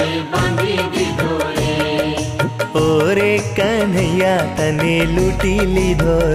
बांधी ओरे कन्हैया तने लूटी ली रे